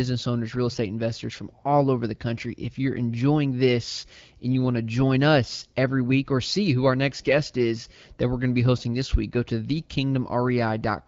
business owners, real estate investors from all over the country. If you're enjoying this and you want to join us every week or see who our next guest is that we're going to be hosting this week, go to thekingdomrei.com